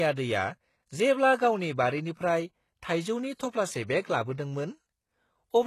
आदैआ जेब्ला गावनि बारिनिफ्राय थाइजौनि थफ्लासे बेग लाबोदोंमोन,